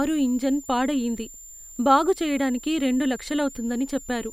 Engine పాడయింది, బాగు చెయ్యటానికి రెండు లక్షలౌతుందని చెప్పారు.